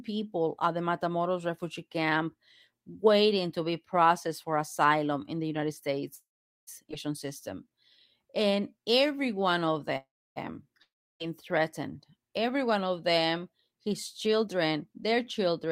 people at the Matamoros refugee camp waiting to be processed for asylum in the United States immigration system. And every one of them been threatened. Every one of them, his children, their children,